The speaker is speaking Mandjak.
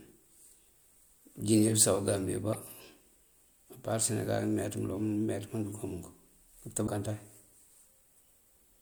jine bësaw gambi mbá apar senegal injí meenţ mandukámunk këtëb kanţañ.